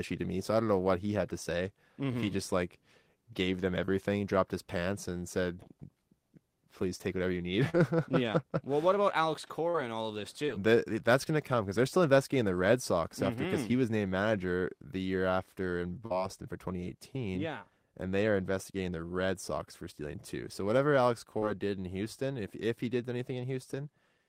to me. So I don't know what he had to say. Mm-hmm. If he mm-hmm. just like gave them everything, dropped his pants, and said, "Please take whatever you need." yeah. Well, what about Alex Cora and all of this too? The, that's going to come because they're still investigating the Red Sox mm-hmm. after because he was named manager the year after in Boston for 2018. Yeah and they are investigating the Red Sox for stealing too. So whatever Alex Cora did in Houston, if if he did anything in Houston,